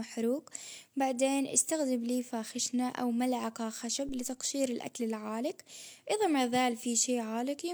المحروق ،بعدين إستخدم ليفة خشنة أو ملعقة خشب لتقشير الأكل العالق، إذا ما زال في شي عالق